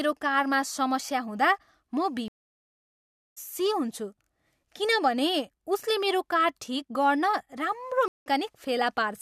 कारमा समस्या हुँदा, म खुसी हुन्छु किनभने उसले मेरो कार ठिक गर्न राम्रो मेकानिक फेला पार्छ।